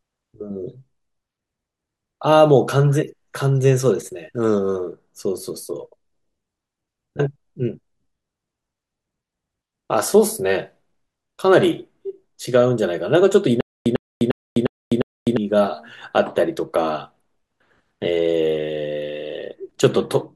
うん。ああ、もう完全、完全そうですね。うんうん。そうそうそう。なんうん。あ、そうっすね。かなり違うんじゃないかな。なんかちょっと田があったりとか、えー、ちょっと、と